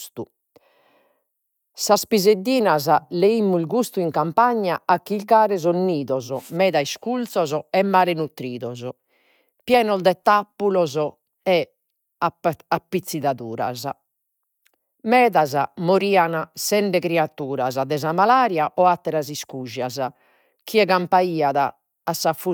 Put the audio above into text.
Sas piseddinas leaimus gustu in campagna, a chircare sos nidos meda isculzos e male nutridos, pienos de tappulos e appizzaduras. Medas morian essende criaduras dae sa malaria o atteras iscujas, chie campaiat a